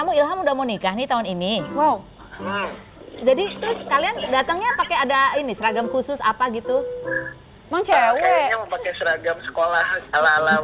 kamu Ilham udah mau nikah nih tahun ini. Wow. Hmm. Jadi terus kalian datangnya pakai ada ini seragam khusus apa gitu? Emang cewek? Kayaknya mau pakai seragam sekolah ala-ala